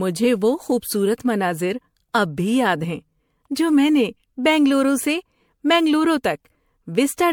مجھے وہ خوبصورت مناظر اب بھی یاد ہیں جو میں نے بنگلورو سے منگلورو تک وِسٹاڈوم